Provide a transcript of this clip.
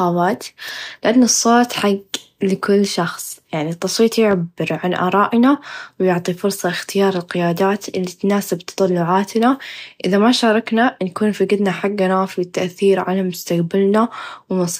الإنتخابات لأن الصوت حق لكل شخص يعني التصويت يعبر عن آرائنا و يعطي فرصه إختيار القيادات إلي تناسب تطلعاتنا إذا ما شاركنا نكون فقدنا حقنا في التأثير على مستقبلنا و مصير